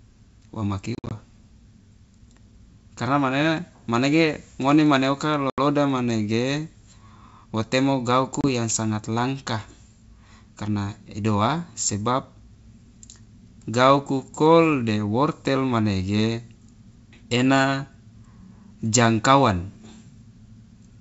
wamake uwa karna manena manege ngone mane oka loloda manege wo temo manege gauku yang sangat langka karna idoa sebab gauku kol de wortel manege ena jangkauwan